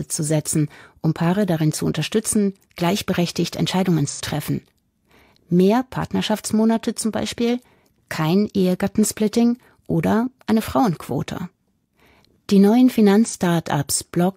zu setzen, um Paare darin zu unterstützen, gleichberechtigt Entscheidungen treffen. Mehr Partnerschaftsmonate zum Beispiel, kein Ehegattensplitting oder eine Frauenquote. Die neuen Finanz-Startups, Blogs